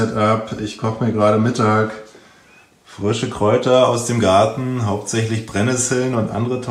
Küchensetup. Ich koche mir gerade Mittag frische Kräuter aus dem Garten, hauptsächlich Brennnesseln und andere